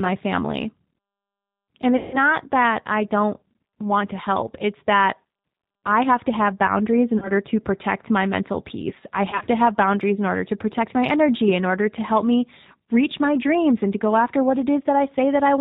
my family. And not that I don't want to help, it's that I have to have boundaries in order to protect my mental peace. I have to have boundaries in order to protect my energy, in order to help me reach my dreams and to go after what it is that I say that I